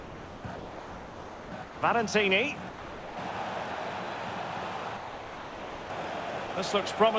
Valentini. This looks